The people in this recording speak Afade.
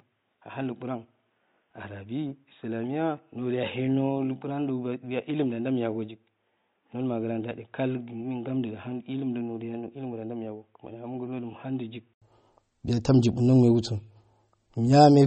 ilinuahan inquran aabi isaairya niroyaye nul inquran biya biya ilimu ja jamy a koyik nul makanta ya kal gumeye gamjuji anan ilimu a nulayeyay ilunu ja jamyago kmani alimo ju grnoju mullam juyik biya tamji bunomigi so umya